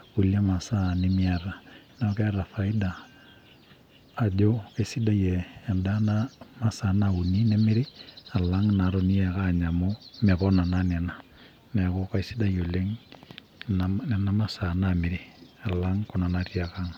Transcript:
ngulie masaa nimiata, neaku keeta faida ajo kesidai endaa nauni nemiri alang natonii ake anya amu mepona naa nena neaku kesidai oleng nena masaa naamiri alang nona natii aang.